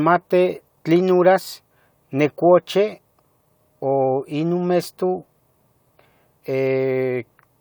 quimati tlenuras nicuchi o ino mestu eh,